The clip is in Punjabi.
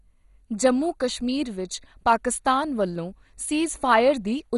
ਜੰਮੂ ਕਸ਼ਮੀਰ ਵਿੱਚ ਪਾਕਿਸਤਾਨ ਵੱਲੋਂ ਸੀਜ਼ਫਾਇਰ ਦੀ